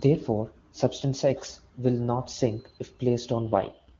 Therefore, substance X will not sink if placed on Y.